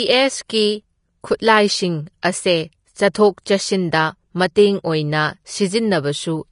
ꯑꯦꯁꯀꯤ ꯈꯨꯠꯂꯥꯏꯁꯤꯡ ꯑꯁꯦ ꯆꯠꯊꯣꯛ ꯆꯠꯁꯤꯟꯗ ꯃꯇꯦꯡ ꯑꯣꯏꯅ ꯁꯤꯖꯤꯟꯅꯕꯁꯨ